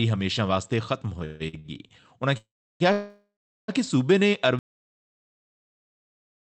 ਹਮੇਸ਼ਾ ਵਾਸਤੇ ਖਤਮ ਹੋਏਗੀ ਉਹਨਾਂ ਕਿਹਾ ਕਿ ਸੂਬੇ ਨੇ ਅਰਵਿੰਦ ਉਪਜੇ